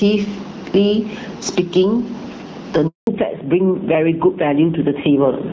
comparatively speaking the flats bring very good value to the table